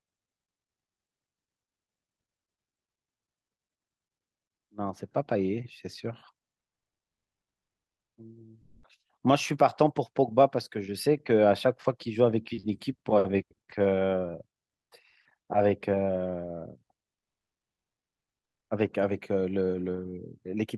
non, c'est pas Payet, c'est sûr. Moi, je suis partant pour Pogba parce que je sais qu'à chaque fois qu'il joue avec une équipe ou avec, euh, avec, euh, avec, avec euh, le, le- l'équipe